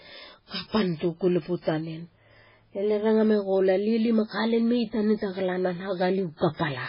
kapan tua u kulupu tanen. Ale ranga megolu lia lima kalen mei ta nitagala na naha. galiu kapa